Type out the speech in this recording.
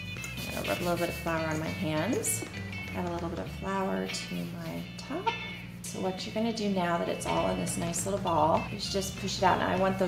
I'm gonna rub a little bit of flour on my hands. Add a little bit of flour to my top. So what you're gonna do now that it's all in this nice little ball is just push it out. Now I want those